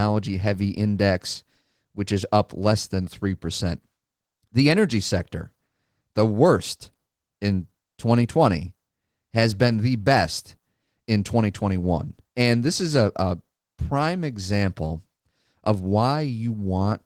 technology heavy index, which is up less than three percent. The energy sector, the worst in 2020, has been the best in 2021, and this is a, a prime example of why you want